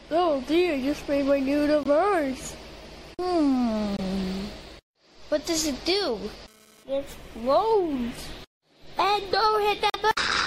Oh dear, you made my new universe. Hmm. What does it do? It explodes. And don't hit that button.